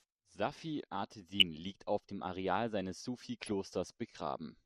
Safi ad-Din liegt auf dem Areal seines Sufi-„Klosters“ begraben.